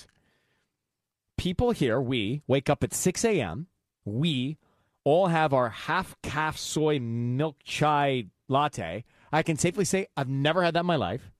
people here, we wake up at 6 a.m. We all have our half caf soy milk chai latte. I can safely say I've never had that in my life.